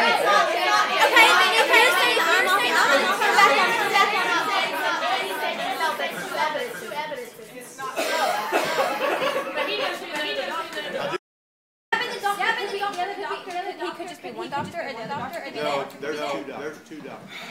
no, that. Jason. It's not Jason. Okay, then if you're saying that I'm off, I'm going to turn back on and said it's not Jason, and he said himself. That's two evidences. It's not but he knows who the other doctor is. I Yeah, but the doctor could be, the other doctor could, he could just be one doctor, or the other doctor could be No, dead. there's two doctors.